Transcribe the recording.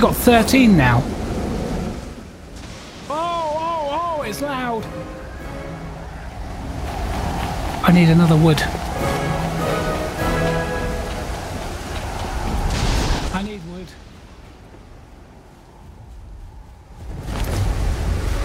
got 13 now? Oh, oh, oh, it's loud! I need another wood. I need wood.